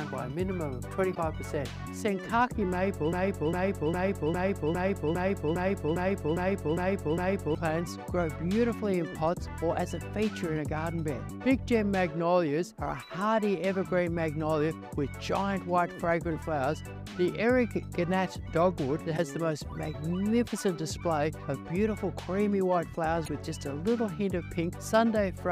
by a minimum of 25%. Senkaki maple, plants grow beautifully in pots or as a feature in a garden bed. Big gem magnolias are a hardy evergreen magnolia with giant white fragrant flowers, the Eric Gannat dogwood has the most magnificent display of beautiful creamy white flowers with just a little hint of pink. Sundae